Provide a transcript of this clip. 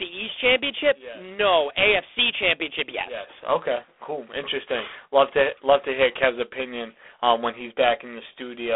East Championship? Yes. No, AFC Championship. Yes. Yes. Okay. Cool. Interesting. Love to love to hear Kev's opinion um, when he's back in the studio